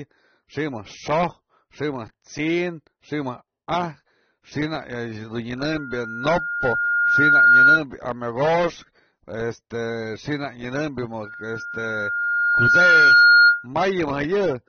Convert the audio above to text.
xë mëjk xo'ojë, xë mëjk t'sin, xë mëjk ajkë, xë nak dun nyënëmbë nopo, xë yënëmbë amyokoxkë, este xë nak nyënëmbë este kut'sexkë, may mëjk yë,